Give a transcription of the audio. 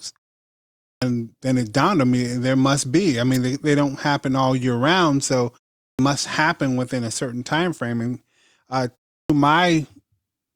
And then it dawned on me there must be. I mean, they, they don't happen all year round, so must happen within a certain time frame. And uh, to my